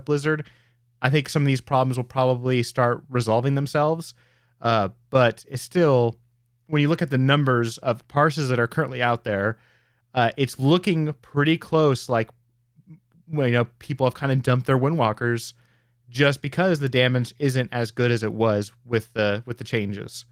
at Blizzard, I think some of these problems will probably start resolving themselves. Uh, but it's still, when you look at the numbers of parses that are currently out there, uh, it's looking pretty close like you know people have kind of dumped their windwalkers just because the damage isn't as good as it was with the with the changes.